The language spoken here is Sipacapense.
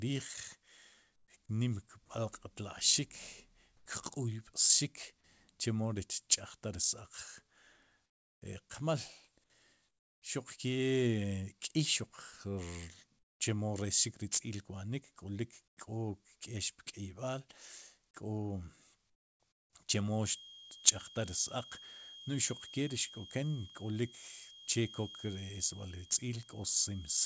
nim kb'aq'tláxik, kq'uy b'xik chemo ri tch'aj taj ri s. aaq, e qmal, xukee k'iy chemo ressik ri tz'iil kb'anik k'olik k'o kk'yex pk'eyb'al k'o chemo xtch'ajtaj ri s- aaq nu'j xuq kee ri xk'oken k ólik che kok ri esb'al ri tz'iil k'o simsin